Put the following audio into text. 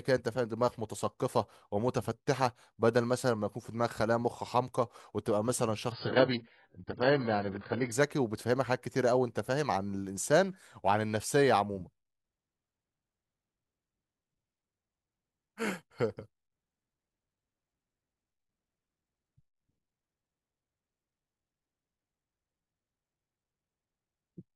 كده انت فاهم دماغك متثقفه ومتفتحه بدل مثلا ما يكون في دماغك خلايا مخ حمقى وتبقى مثلا شخص غبي انت فاهم يعني بتخليك ذكي وبتفهمك حاجات كتير قوي انت فاهم عن الانسان وعن النفسيه عموما